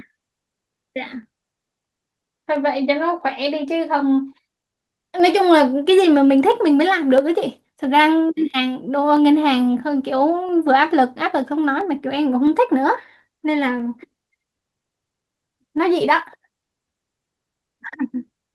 dạ thôi vậy cho nó khỏe đi chứ không nói chung là cái gì mà mình thích mình mới làm được cái chị thực ra ngân hàng đô ngân hàng hơn kiểu vừa áp lực áp lực không nói mà kiểu em cũng không thích nữa nên là nói gì đó